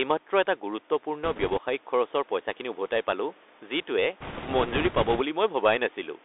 এইমাত্ৰ এটা গুৰুত্বপূৰ্ণ ব্যৱসায়িক খৰচৰ পইচাখিনি উভতাই পালোঁ যিটোৱে মঞ্জুৰি পাব বুলি মই ভবাই নাছিলোঁ।